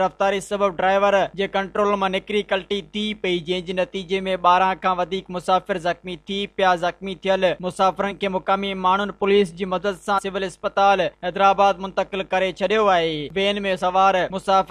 रफ़्तारी सबबि ड्राइवर जे कंट्रोल मां निकिरी कलटी थी पई जंहिंजे नतीजे में बारह खां मुसाफ़िर ज़ख़्मी थी पिया ज़ख़्मी थियल मुसाफ़िरनि के मुक़ामी माण्हुनि पुलिस की मदद से सिविल अस्पताल हैदराबाद मुंतकिल करे छॾियो आहे वेन में सवार मुसाफ़िरनि